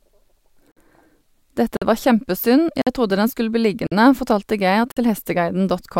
- Dette var kjempesynd, jeg trodde den skulle bli liggende, fortalte Geir til hesteguiden.com.